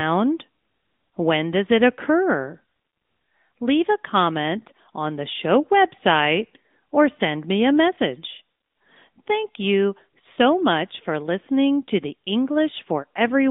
sound? When does it occur? Leave a comment on the show website or send me a message. Thank you so much for listening to the English for